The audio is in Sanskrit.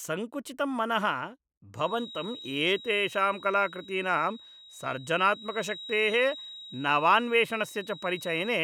संकुचितं मनः भवन्तं एतेषां कलाकृतीनां सर्जनात्मकशक्तेः नवान्वेषणस्य च परिचयने